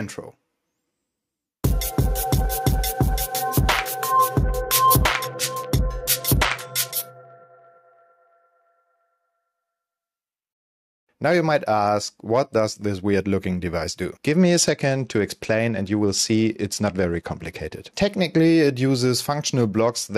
intro. Now you might ask, what does this weird looking device do? Give me a second to explain and you will see it's not very complicated. Technically it uses functional blocks